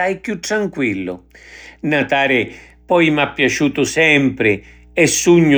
chiù tranquillu. Natari poi m’ha piaciutu sempri e sugnu